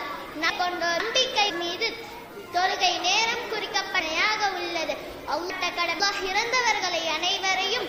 நம்பிக்கை கொண்டோர் மீது தொழுகை நேரம் குறிக்கப்பட்ட கடமையாக உள்ளது அல்லாஹ் இறந்தவர்களை அனைவரையும்